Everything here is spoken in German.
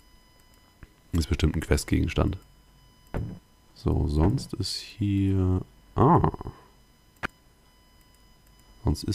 Ist bestimmt ein Questgegenstand. So, sonst ist hier... Ah. Sonst ist